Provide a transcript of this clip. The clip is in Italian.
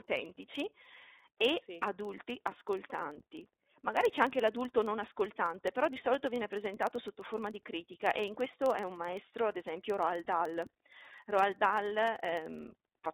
autentici e sì. adulti ascoltanti. Magari c'è anche l'adulto non ascoltante, però di solito viene presentato sotto forma di critica e in questo è un maestro, ad esempio, Roald Dahl. Roald Dahl, ehm, faccio